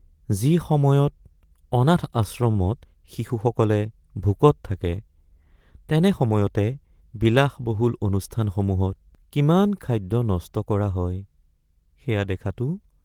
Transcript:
যি সময়ত অনাথ আশ্ৰমত শিশুসকলে ভোকত থাকে তেনে সময়তে বিলাসবহুল অনুষ্ঠানসমূহত কিমান খাদ্য নষ্ট কৰা হয় সেয়া দেখাটো